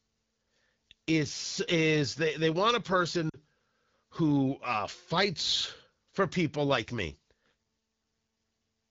is is they, they want a person who uh, fights for people like me.